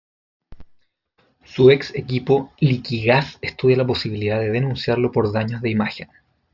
Su ex equipo Liquigas estudia la posibilidad de denunciarlo por daños de imagen.